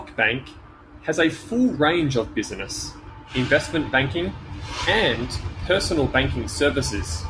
Bank has a full range of business, investment banking and personal banking services.